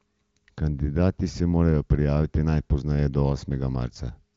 Kandidati se morajo prijaviti najpozneje do osmega marca.